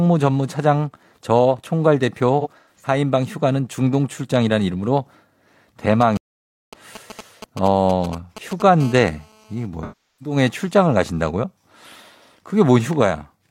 상무 전무 차장 저 총괄 대표 4인방 휴가는 중동 출장이라는 이름으로 대망이죠. 어, 휴가인데 이게 뭐야? 출장을 가신다고요? 그게 뭔 휴가야?